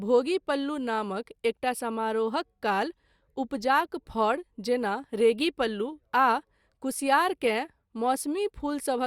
भोगी पल्लू नामक एकटा समारोहक काल, उपजाक फड़ जेना रेगी पल्लू आ कुसिआर केँ मौसमी फूलसभक